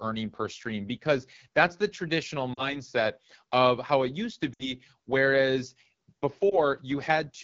earning per stream because that's the traditional mindset of how it used to be whereas before you had